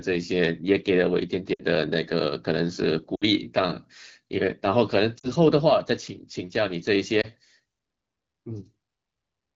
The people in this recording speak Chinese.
这一些，也给了我一点点的那个可能是鼓励，当也然后可能之后的话再请请教你这一些，嗯，